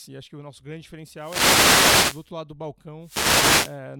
e acho que o nosso grande diferencial é isso, é ter estado do outro lado do balcão é,